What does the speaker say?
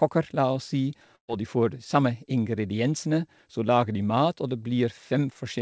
kokker, la oss si, og de får samme ingrediensene, så lager de mat, og det blir fem